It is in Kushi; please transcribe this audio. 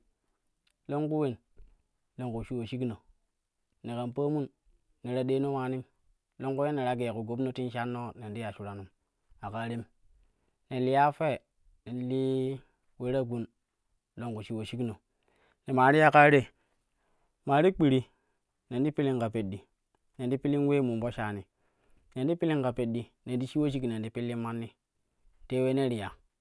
longku ulen, longku shiwa shikno ne kan paamun ne ta deeno ulanim longku ne ta gee ku gobnatin shanno nen ti ya shuranum a kaa tem. Ne lil fee nen lii we ta gun longku shiwa shikno ne maa ti ya kaa te maa ti kpiri nen ti pilin ka peddi nen ti pilin ulee min po shaani, nen ti pilin ka peɗɗi nen ti shiwa shigi nen ti pidlin manni te ule ne ti ya,